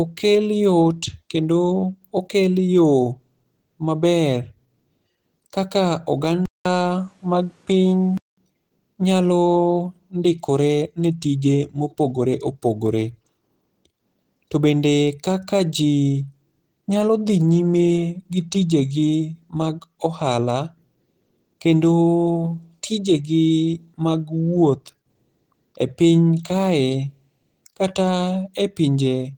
okel yot kendo okel yo maber kaka oganda mag piny nyalo ndikore ne tije mopogore opogore to bende kaka ji nyalo dhi nyme gi tijegi mag ohala kendo tijegi mag wuoth epiny kae kata epinje